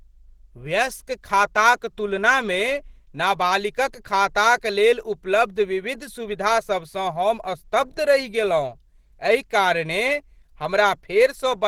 वयस्क खाताक तुलनामे नाबालिकक खाताक लेल उपलब्ध विविध सुविधासभसँ हम स्तब्ध रहि गेलहुँ। एहि कारणेँ हमरा फेरसँ